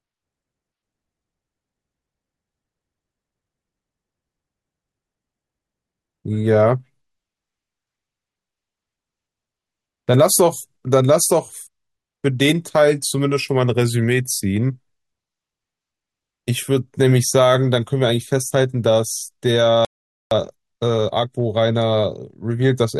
Ja. Dann lass doch, dann lass doch für den Teil zumindest schon mal ein Resümee ziehen. Ich würde nämlich sagen, dann können wir eigentlich festhalten, dass der äh, Arc, wo Reiner revealed, dass er